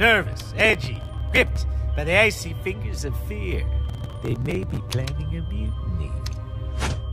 nervous, edgy, gripped by the icy fingers of fear. They may be planning a mutiny.